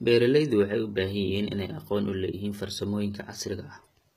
Beeraleydu waxay u baahan yihiin inay aqoon u leeyihiin farsamooyinka casriga ah.